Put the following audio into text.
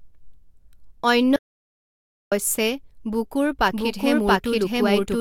অন্য অৱশ্যে বুকুৰ পাখিতহে মূৰটো লুকুৱাই